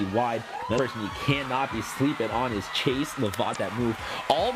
county-wide. Another person you cannot be sleeping on is Chase Lovato. that move all the